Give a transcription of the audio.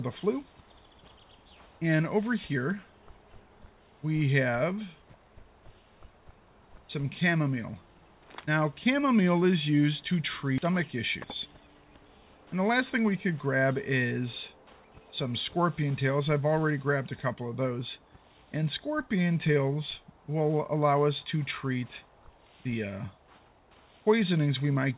the flu. And over here, we have some chamomile. Now, chamomile is used to treat stomach issues. And the last thing we could grab is some scorpion tails. I've already grabbed a couple of those. And scorpion tails will allow us to treat the uh, poisonings we might